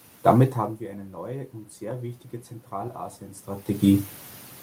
Damit haben wir eine neue und sehr wichtige Zentralasienstrategie.